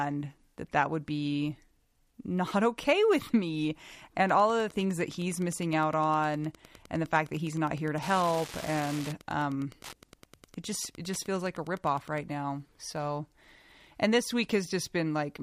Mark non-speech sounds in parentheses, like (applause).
that that would be not (laughs) okay with me and all of the things that he's missing out on and the fact that he's not here to help and um it just it just feels like a ripoff right now. So and this week has just been like